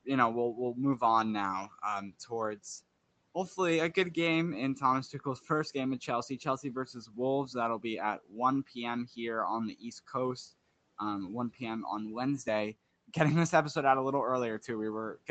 you know we'll we'll move on now um, towards hopefully a good game in Thomas Tuchel's first game at Chelsea. Chelsea versus Wolves. That'll be at 1 p.m. here on the East Coast um, 1 p.m. on Wednesday. Getting this episode out a little earlier too. We were